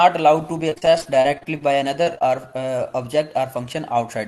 not allowed to be access directly by another or object or function outside